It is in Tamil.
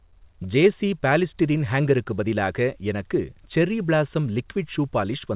ஜேஸீ பாலிஸ்டிரீன் ஹேங்கருக்கு பதிலாக எனக்கு cherry blossom liquid shoe polish